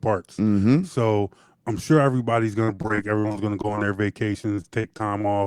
parts. Mm-hmm. So I'm sure everybody's going to break. Everyone's going to go on their vacations, take time off,